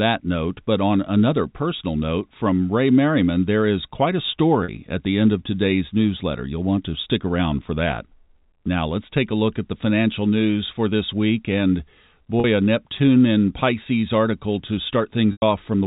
that note, but on another personal note from Ray Merriman, there is quite a story at the end of today's newsletter. You'll want to stick around for that. Now, let's take a look at the financial news for this week. And boy, a Neptune and Pisces article to start things off from the